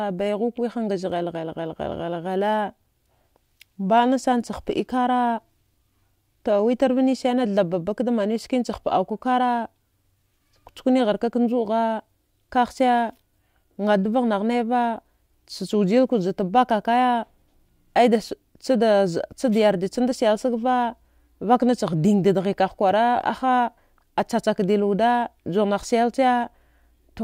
baighuwa kwiha ngazleghelghel ghela baə nasanacha hpəe kara to wutarva nisane thabamba kda kdamanwe skinacha hpaəako kara chkwigharkak njuəgha kaghche nga dvagh naghnaiva chujilka wujat bakakaya aya cha chadazəa chad yardachannada selsagva vaknacha ghdigdadadghi ka kwara aha achachakdil wuda jughnagh selcha to